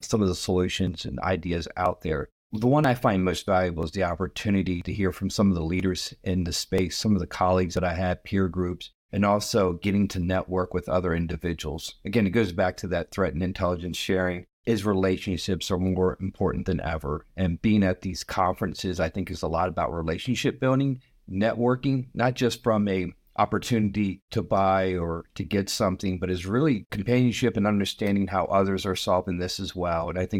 some of the solutions and ideas out there the one I find most valuable is the opportunity to hear from some of the leaders in the space, some of the colleagues that I have, peer groups, and also getting to network with other individuals. Again, it goes back to that threat and intelligence sharing is relationships are more important than ever. And being at these conferences, I think, is a lot about relationship building, networking, not just from a opportunity to buy or to get something, but is really companionship and understanding how others are solving this as well. And I think